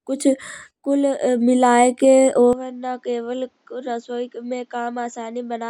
कुल मिलाके के ओवन ना केवल रसोई में काम आसानी बनत